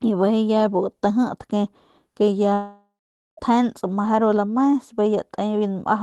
y bijiy ya bu gatijit ke tjents meje ru lames bijiy ke ya te biu nmajau